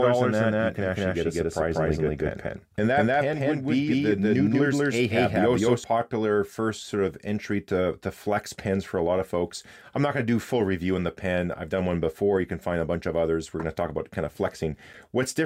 dollars than that, you can actually get a surprisingly good pen. And that pen would be the Noodler's Ahab, the oh so popular first sort of entry to, to flex pens for a lot of folks. I'm not going to do full review on the pen. I've done one before. You can find a bunch of others. We're going to talk about kind of flexing. What's